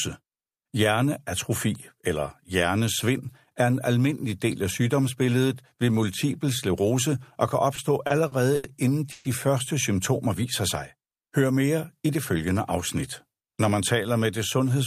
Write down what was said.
Hjerneatrofi eller hjernesvind er en almindelig del af sygdomsbilledet ved multiple sklerose og kan opstå allerede inden de første symptomer viser sig. Hør mere i det følgende afsnit. Når man taler med det